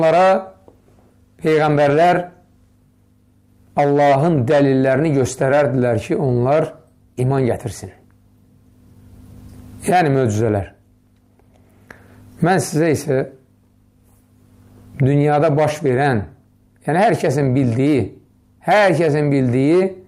insanlara Peyğəmbərlər Allahın dəlillərini göstərərdilər ki, onlar iman gətirsin. Yəni, möcüzələr. Mən sizə isə dünyada baş verən, yəni hər kəsin bildiyi, hər kəsin bildiyi